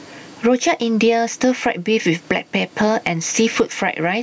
Rojak India Stir Fry Beef with Black Pepper and Seafood Fried